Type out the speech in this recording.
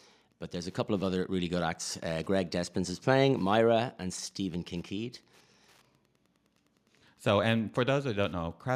But there's a couple of other really good acts. Uh, Greg Despins is playing, Myra and Stephen Kincaid. So, and for those who don't know, Craftsman's